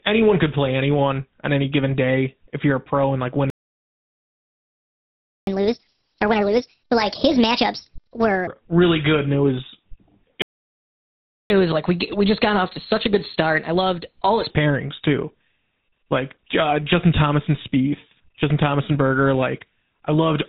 anyone could play anyone on any given day if you're a pro and like win and lose or win or lose but like his matchups were really good, and it was it was like we we just got off to such a good start. I loved all his pairings too, like uh, Justin Thomas and Spieth, Justin Thomas and Berger. Like I loved